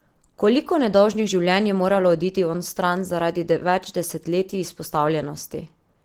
Koliko nedolžnih življenj je moralo oditi onstran zaradi več desetletij izpostavljenosti?